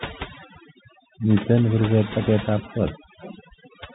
Mitten kurget batet ab kot